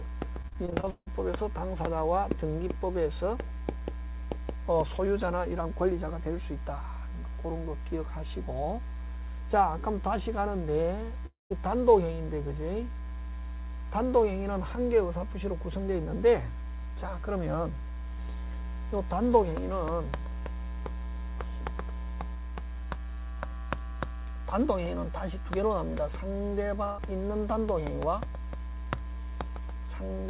민사소송법에서 당사자와 등기법에서 어, 소유자나 이런 권리자가 될 수 있다. 그런 거 기억하시고. 자, 그럼 다시 가는데, 이 단독행위인데, 그지? 단독행위는 한개 의사표시로 구성되어 있는데, 자, 그러면, 이 단독행위는, 단독행위는 다시 두 개로 납니다. 상대방 있는 단독행위와 상대방